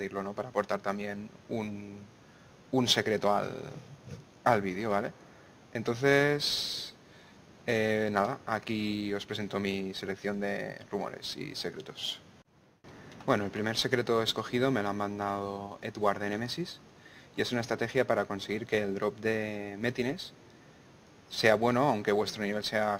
añadirlo, ¿no? Para aportar también un, secreto al, vídeo, ¿vale? Entonces, eh, nada, aquí os presento mi selección de rumores y secretos. Bueno, el primer secreto escogido me lo han mandado Edward de Nemesis, y es una estrategia para conseguir que el drop de Metines sea bueno, aunque vuestro nivel sea